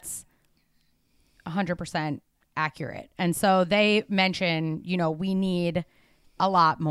that's 100% accurate. And so they mention, you know, we need a lot